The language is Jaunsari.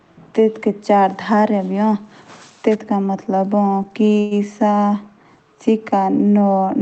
तेतुस धैर्य भी ए टी सा सिक्का नवा ए।